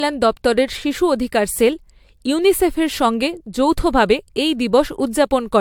দপ্তরের শিশু অধিকার সেল ইউনিসেফের সঙ্গে যৌথভাবে এই দিবস উদযাপন